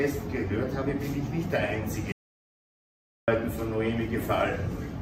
Gästen gehört habe, bin ich nicht der Einzige, Arbeiten von Noemi gefallen.